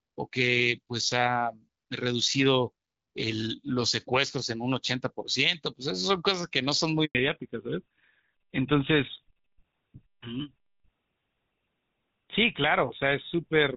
o que pues ha reducido el- los secuestros en un 80%. Pues esas son cosas que no son muy mediáticas, ¿eh? Entonces, Ujú. sí, claro, o sea, es súper